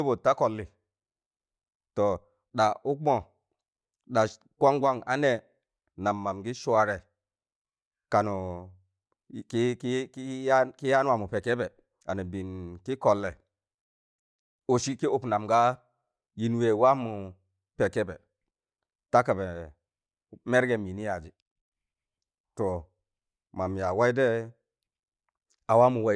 yọbọt ta kọllị to ɗa ụkmọ ɗas kwangwan anẹẹ nam mam gị sụaadẹ kanụụ kị kị kị yaan kị yaan waamụ pẹ kẹbẹ anambịịn kị kọịlẹ ụsị kị ụp nam gaa yịịn wẹẹg waamọ pẹ kẹbẹ takaba mẹrgẹm yịnị yaajị to mam yaag waịdẹịyẹ a waamọ waịz